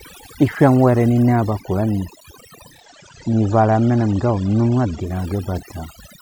ihwɛng uwɛrɛ ninɛ. unga aba akora rimi umum ivare ra amenam gɛ awu unum unga adene unga gɛ ba adzaa